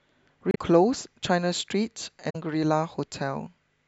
close China Streets and Shangri La Hotel